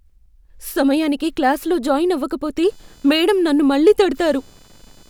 సమయానికి క్లాస్లో జాయిన్ అవకపోతే మేడమ్ నన్ను మళ్లీ తిడతారు.